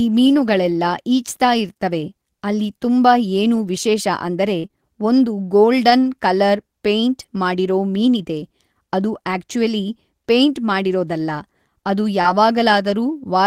ಮೀನುಗಳೆಲ್ಲ ಈಜ್ತಾ ಇರ್ತವೆ ಅಲ್ಲಿ ತುಂಬ ಏನು ವಿಶೇಷ ಅಂದರೆ ಒಂದು ಗೋಲ್ಡನ್ ಕಲರ್ ಪೈಂಟ್ ಮಾಡಿರೋ ಮೀನಿದೆ ಅದು ಆ್ಯಕ್ಚುಲಿ ಪೈಂಟ್ ಮಾಡಿರೋದಲ್ಲ ಅದು ಯಾವಾಗಲಾದರೂ